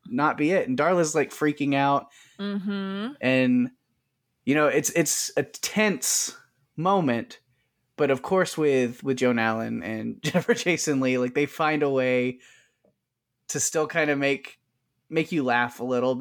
not be it. And Darla's like freaking out. Mm-hmm. And, you know, it's, it's a tense moment. But of course, with, with Joan Allen and Jennifer Jason Leigh, like, they find a way to still kind of make, make you laugh a little